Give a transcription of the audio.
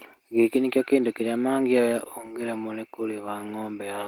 gĩkĩ nikîyo kĩndũ kĩrĩa mangĩoya ũngi remwo nǐ kũrĩha ngombo yaku.